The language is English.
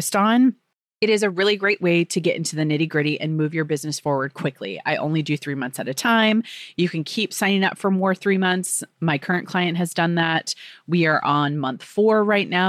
on. It is a really great way to get into the nitty gritty and move your business forward quickly. I only do three months at a time. You can keep signing up for more three months. My current client has done that. We are on month four right now,